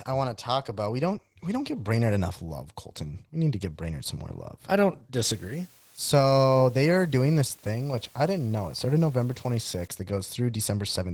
I want to talk about. We don't we don't give Brainerd enough love, Colton. We need to give Brainerd some more love. I don't disagree. So they are doing this thing, which I didn't know. It started November 26th. It goes through December